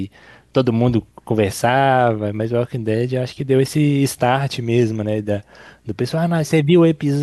todo mundo conversava. Mas o Walking Dead eu acho que deu esse start mesmo, né? Da, do pessoal, ah, não, você viu o episódio,